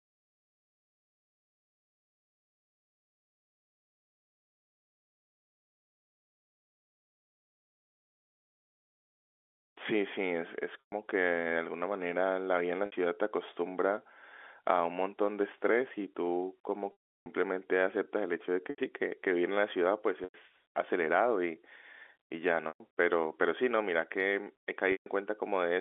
Sí, sí, es, es como que de alguna manera la vida en la ciudad te acostumbra a un montón de estrés y tú como simplemente aceptas el hecho de que sí, que, que vivir en la ciudad pues es acelerado y, y ya, ¿no? Pero, pero sí, no, mira que he caído en cuenta como de